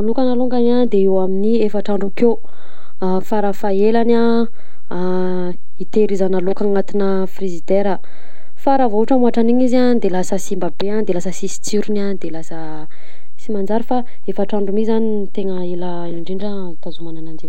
manokana longany a de eo amin'ny efatr'andro akeo farafaelany a ah itehirizana laoka anatina frizidera fa raha vao ohatra mihoatra an'iny izy de lasa simba be a, de lasa sisy tsirony a de lasa sy manjary fa efatr-andro mi zany tena ela indrindra itazomana ananjy